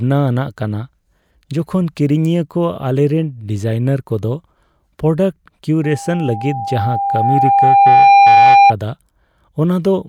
ᱟᱱᱟᱜ ᱠᱟᱱᱟ , ᱡᱚᱠᱷᱚᱱ ᱠᱤᱨᱤᱧᱤᱭᱟᱹ ᱠᱚ ᱟᱞᱮᱨᱮᱱ ᱰᱤᱡᱟᱭᱱᱟᱨ ᱠᱚᱫᱚ ᱯᱨᱳᱰᱟᱠᱴ ᱠᱤᱭᱩᱨᱮᱥᱚᱱ ᱞᱟᱹᱜᱤᱫ ᱡᱟᱦᱟᱸ ᱠᱟᱹᱢᱤ ᱨᱤᱠᱟᱹ ᱠᱚ ᱠᱚᱨᱟᱣ ᱟᱠᱟᱫᱟ ᱚᱱᱟ ᱫᱚ